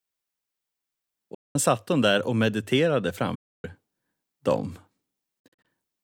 Och satt hon där och mediterade framför dem